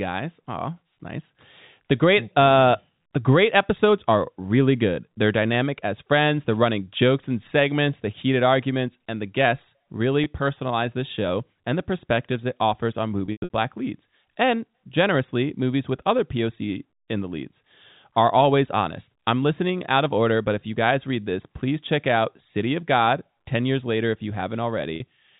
Guys." Oh, it's nice. The great, uh, the great episodes are really good. They're dynamic as friends. They're running jokes and segments, the heated arguments, and the guests really personalize this show and the perspectives it offers on movies with black leads, and generously movies with other POC in the leads. Are always honest. I'm listening out of order, but if you guys read this, please check out City of God, 10 years later if you haven't already,